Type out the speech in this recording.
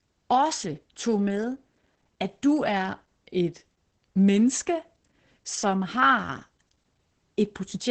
også tog med, at du er et menneske, som har et potentiale,